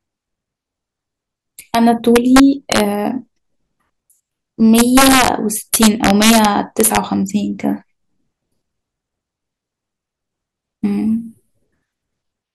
أنا طولي آه مية وستين أو مية تسعة وخمسين كده أمم.